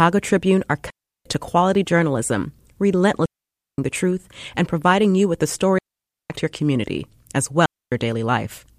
Tribune are committed to quality journalism, relentlessly the truth and providing you with the stories impact your community, as well your daily life.